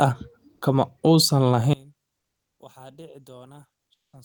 ah kama uusan lahayn waxa dhici doona 5 sano